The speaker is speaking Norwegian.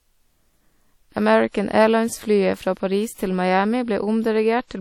American Airlines-flyet fra Paris til Miami ble omdirigert til